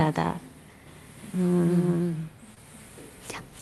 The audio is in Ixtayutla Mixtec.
ta.